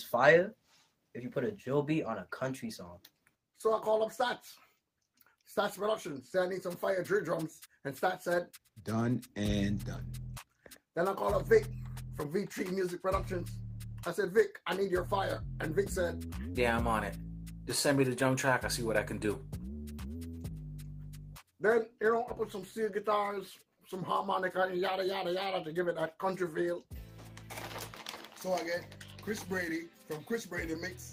fire? If you put a drill beat on a country song." So I called up Staccs. Staccs Production said I need some fire drill drums, and Staccs said, "Done and done." Then I called up Vic from V 3 Music Productions. I said, Vic, I need your fire. And Vic said, Yeah, I'm on it. Just send me the drum track. I'll see what I can do. Then, you know, I put some steel guitars, some harmonica, and yada, yada, yada to give it that country feel. So I get Chris Brady from Chris Brady Mix,